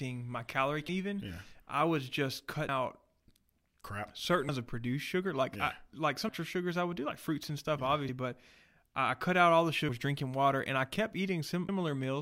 my calorie count. Even yeah. I was just cutting out crap certain kinds of produced sugar, like yeah. I, like some natural sugars I would do, like fruits and stuff, yeah. obviously, but. I cut out all the sugar, was drinking water, and I kept eating sim- similar meals.